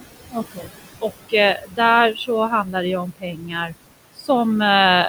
Okay. Och eh, där så handlar det ju om pengar som, eh,